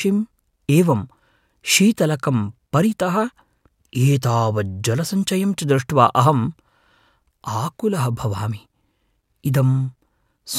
एवं शीतलकं परितः एतावज्जलसञ्चयं च दृष्ट्वा अहम् आकुलः भवामि; इदं